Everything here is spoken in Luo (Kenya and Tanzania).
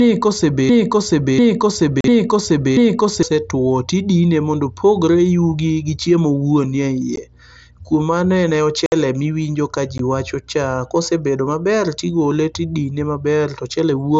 kosebedo kosetuo tidine mondo opogre yugi gichiemo owuon nieiye. Kuom mano en e ochele miwinjo kaji wacho cha. Kosebedo maber tigole tidine maber tochele wuok